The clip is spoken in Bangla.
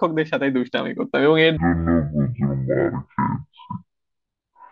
শিক্ষকদের সাথে দুষ্টামি করতাম এবং এর জন্য প্রচুর মার খেয়েছি